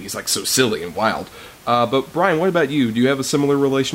He's like so silly and wild. Uh, but Bryan, what about you? Do you have a similar relationship